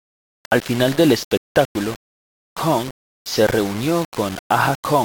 Al final del espectáculo, Kong se reunió con Aja Kong.